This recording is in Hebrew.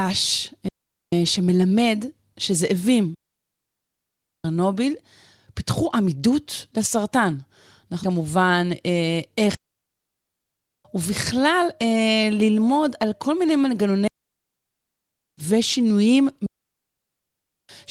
חדש אה, שמלמד שזאבים צ'רנוביל פיתחו עמידות לסרטן. אנחנו כמובן אה, איך ובכלל אה, ללמוד על כל מיני מנגנוני ושינויים